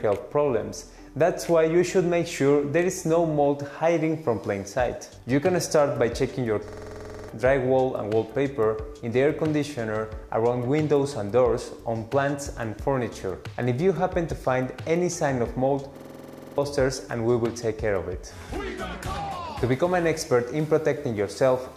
health problems, that's why you should make sure there is no mold hiding from plain sight. You can start by checking your drywall and wallpaper, in the air conditioner, around windows and doors, on plants and furniture. And if you happen to find any sign of mold, Moldbusters and we will take care of it. To become an expert in protecting yourself